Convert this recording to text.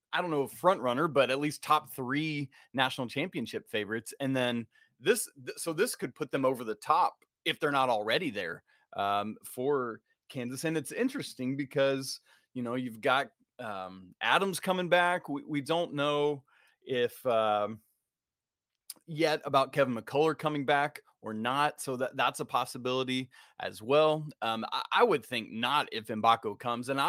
I don't know front runner, but at least top three national championship favorites. And then this, th- so this could put them over the top if they're not already there um, for Kansas. And it's interesting because you know you've got um, Adams coming back. We, we don't know if. Um, yet about Kevin McCullough coming back or not. So that, that's a possibility as well. Um, I, I, would think not if Mgbako comes. And